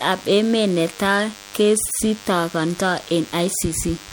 ap emet ne taa kesitakatat en ICC